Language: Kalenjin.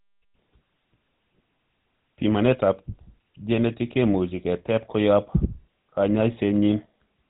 Pimanetap genetickimuche ketep koyap kanyaisenyin.